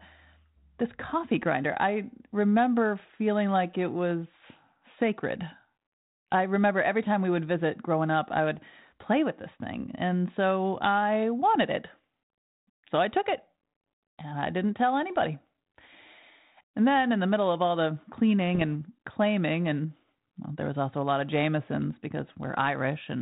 this coffee grinder, I remember feeling like it was sacred. I remember every time we would visit growing up, I would play with this thing. And so I wanted it. So I took it and I didn't tell anybody. And then in the middle of all the cleaning and claiming, and well, there was also a lot of Jamesons because we're Irish and,